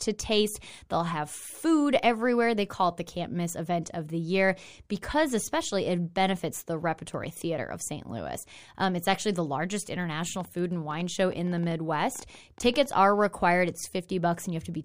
to taste. They'll have food everywhere. They call it the can't miss event of the year because, especially, it benefits the Repertory Theater of St. Louis. Um, it's actually the largest international food and wine show in the Midwest. Tickets are required. It's fifty bucks, and you have to be